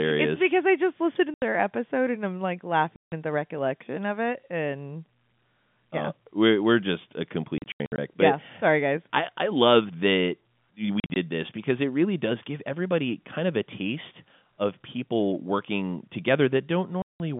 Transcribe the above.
hilarious. It's because I just listened to their episode and I'm like laughing at the recollection of it and oh, yeah. Uh, we're we're just a complete train wreck. But yeah, sorry guys. I, I love that we did this because it really does give everybody kind of a taste of people working together that don't normally